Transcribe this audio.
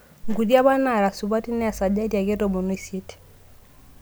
Nkuti apa ake naara sapukin, naa esajati akae etomonoisiet